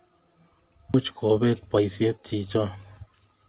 Imuch kopet poisyet chichon